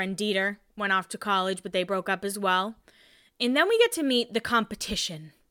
Dieter went off to college, but they broke up as well. And then we get to meet the competition